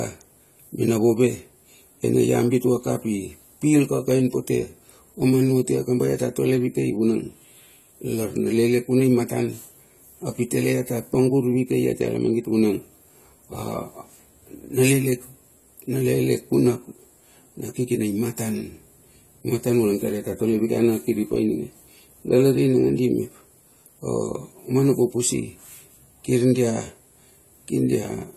mena vove, ai na iambit vuaka pi pil kakaian pote omanu atia, kamba ia ta tole vakei vunang, na lele kuna i matan. Ap i tale ia ta pangur vikei vunang na lelekuna na kikina imatan. Matan vuna tar ia ta tole vike ana kiripa ininge. Dala rei nangadi mep omanu apusi. Kirdia, kirdia